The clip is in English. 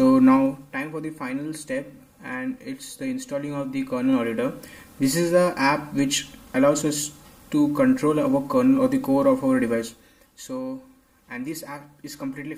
so now time for the final step and it's the installing of the kernel auditor this is the app which allows us to control our kernel or the core of our device so and this app is completely